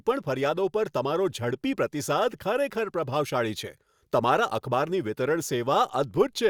કોઈપણ ફરિયાદો પર તમારો ઝડપી પ્રતિસાદ ખરેખર પ્રભાવશાળી છે. તમારા અખબારની વિતરણ સેવા અદ્ભૂત છે.